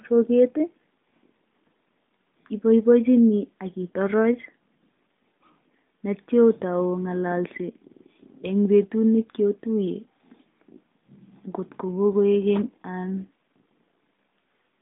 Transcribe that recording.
soget ii, iboiboenjini ak itoroch ak kityo ot ong'ololse en betut ne kiotuye kotko kokoik keny anan